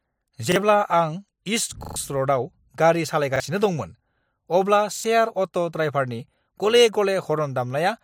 जेब्ला आं east coast र'डआव गारि सालायगासिनो दंमोन, अब्ला शेयार अट' ड्राइभारनि गले-गले हर्न दामनाया